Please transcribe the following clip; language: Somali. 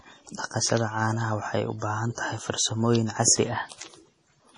Dhaqashada caanaha waxay u baahan tahay farsamooyin casri ah.